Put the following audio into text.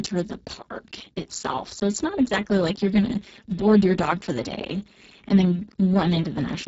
enter the park itself. So it's not exactly like you're going to board your dog for the day and then run into the national